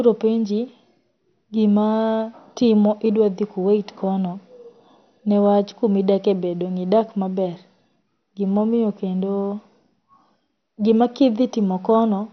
ibiropenji gimatimo idwadhii Kuwait kono niwach kumidake be dong' idak maber? Gimomiyo kendo gimakidhitimo kono